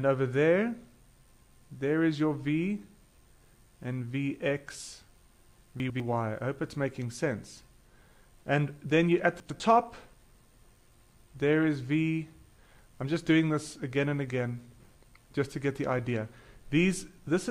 over there, there is your V and Vx, Vy. I hope it's making sense. And then you at the top, there is V. I'm just doing this again and again just to get the idea. These, this